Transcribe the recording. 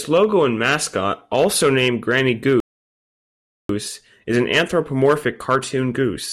logo and mascot, also named Granny Goose, is an anthropomorphic cartoon goose.